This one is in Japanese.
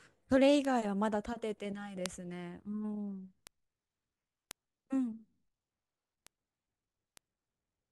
それ以外はまだ立ててないですね。うん。うん。